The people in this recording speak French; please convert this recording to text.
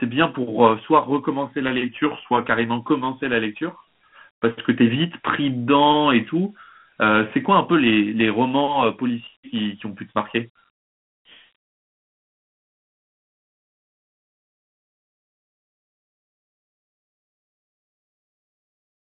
bien pour euh, soit recommencer la lecture, soit carrément commencer la lecture, parce que t'es vite pris dedans et tout. Euh, c'est quoi un peu les, les romans euh, policiers qui, qui ont pu te marquer?